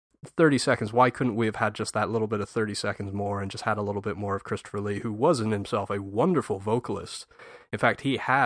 30 seconds. Why couldn't we have had just that little bit of 30 seconds more and just had a little bit more of Christopher Lee, who was in himself a wonderful vocalist? In fact, he had